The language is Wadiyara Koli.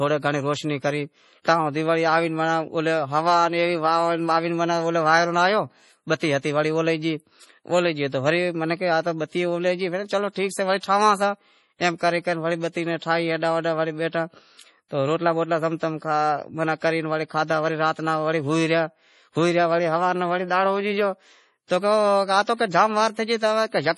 تھوڑی گھنڑی روشنی کری تاں ہوا، آوے ناں وانئرو کو آیو تو بتی ہتی اولہے گئی، چلو ٹھیک سے وڑے ٹھاواں ساں ایم کرے کرے وڑے بتی ناں ٹھائی ہیڈاں ہوڈاںبیٹھا تو روٹلا باٹلا زم تم کری وڑے کھادہا آن رانت ناں وڑے ہوئے رہیا وڑے تارو اوگے گیو تو کہے جام رات تھے گئی تماں تاں